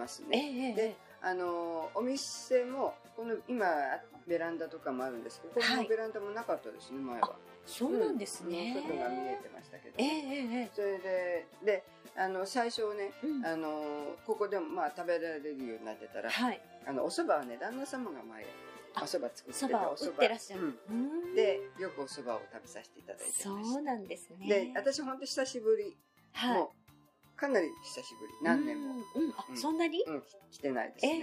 すね。で、あのお店もこの今ベランダとかもあるんですけど、このベランダもなかったですね前は。そうなんですね。外が見えてましたけど。それでであの最初ね、あのここでもまあ食べられるようになってたら、あのおそばはね旦那様が前お蕎麦作ってたお蕎麦うん、でよくお蕎麦を食べさせていただいてましたそうなんですねで私本当久しぶり、はい、もうかなり久しぶり何年も、うん、うん、あ、そんなに、うん、来てないです